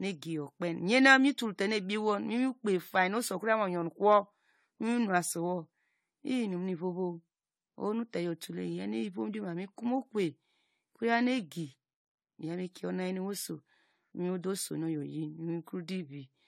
Nu egi okpan, yenam itel tenu ebiyewo muwin ukpeyam na oso okoya mu yon kowa muiwi inu asuwo iyeinum nu ivovo, ohonu teyo utule iyan ivom dioma mikome ukove mikro yan egi miyaw mikie unuyan oso muode osonu wo oyei nukro ude evinu